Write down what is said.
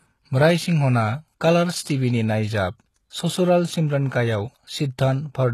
रायसिंहनआ कालार्स टीभिनि नाइजाब "ससुराल सिमर का"आव सिद्धांत